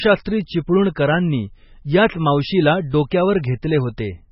विष्णुशास्त्री चिपळूणकरांनी याच मावशीला डोक्यावर घेतले होते.